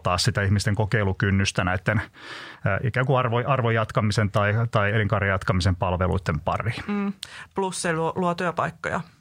sitä ihmisten kokeilukynnystä näiden äh, ikään kuin arvo, arvo jatkamisen tai, tai elinkaaren jatkamisen palveluiden pariin. Mm, plus se luo, luo työpaikkoja.